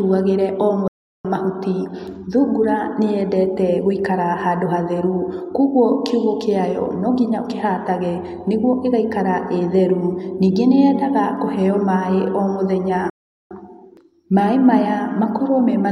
ũmĩtuagĩre omũthenya mahuti. Thungura nĩyendete gũikaikara handũ hatheru, koguo kiugũ kĩayo nonginya ũkĩhatage nĩguo ĩgaikara ĩgĩtheru. Ningĩ nĩyendaga kũheo maĩ omũthenya. Maaĩ maya makorwo me